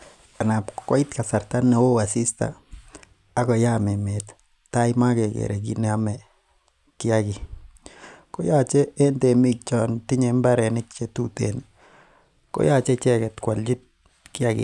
anapkoit kasarta neoo asista akoyaam emeet tai komagekere kineomee kiagik koyoche en temik chon tinye imbarenik chetuten koyoche icheket koalchi